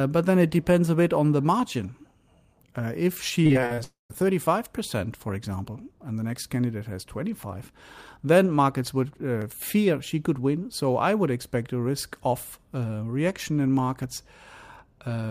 but then it depends a bit on the margin. Uh, if she has 35%, uh, for example, and the next candidate has 25, then markets would uh, fear she could win. So I would expect a risk of uh, reaction in markets